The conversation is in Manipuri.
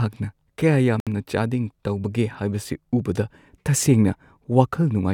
ꯑꯩꯍꯥꯛꯅ ꯀꯌꯥ ꯌꯥꯝꯅ ꯆꯥꯗꯤꯡ ꯇꯧꯕꯒꯦ ꯍꯥꯏꯕꯁꯤ ꯎꯕꯗ ꯇꯁꯦꯡꯅ ꯋꯥꯈꯜ